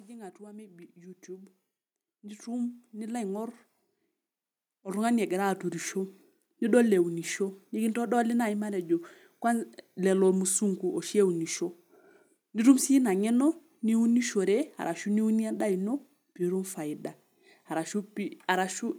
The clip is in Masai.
naji atua YouTube nilo aingorr oltungani egira aturisho, nidol eunisho, nikintodoli naayi matejo kwansa lelo musunku eunisho nitum siyie ina nkeno niunishore, arashu niunie endaa ino nitum faida arashu